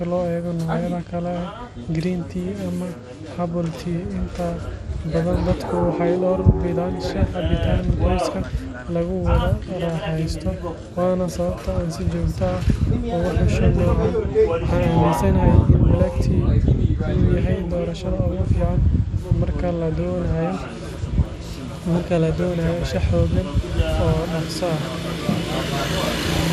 loo eego noocyada kale sida green tea iyo herbal tea. Inta badan dadka waxay shaah ka gataan baakadaha lagu wada isticmaalo, waana sababta ay si gaar ah ugu doortaan black tea. Waxaan aaminsanahay in black tea uu yahay doorashada ugu wanaagsan marka la doonayo shaah xooggan oo dhaqso